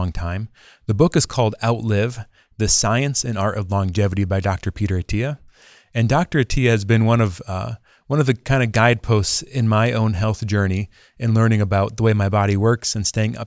time. The book is called Outlive The Science and Art of Longevity by Dr. Peter Attia. And Dr. Attia has been one of, uh, one of the kind of guideposts in my own health journey in learning about the way my body works and staying up